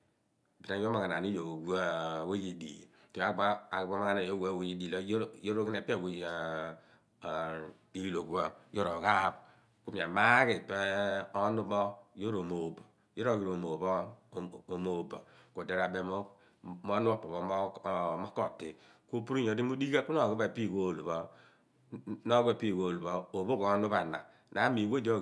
Kuaghi umaghanaan i yoor we i diil. Ku yoor oghi epe a we yeliloogh phoba ghaaph, ku mi amaaghi ononupho yoor omooph bo. Ku odi abem mo o popho koodi, ku opuru nyoordi mo udighi ika kuna ogbii bo e pe i ghoolpho opoogh oonupho ana ku na amiin bo we di ooghi